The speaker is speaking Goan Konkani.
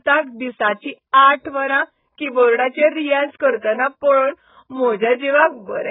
पुताक दिसाचीं आठ वरां कीबोर्डचेर रियाज करतना पळोवन म्हज्या जिवाक